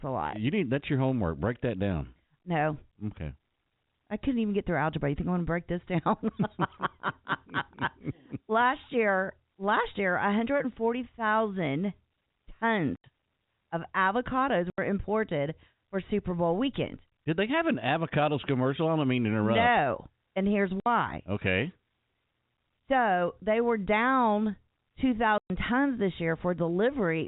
a lot. You need that's your homework. Break that down. No. Okay. I couldn't even get through algebra. You think I'm going to break this down? last year, last year, 140,000 tons of avocados were imported for Super Bowl weekend. Did they have an avocados commercial? I don't mean to interrupt. No, and here's why. Okay. So they were down 2,000 tons this year for delivery